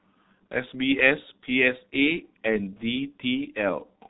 S B S P S A and D T L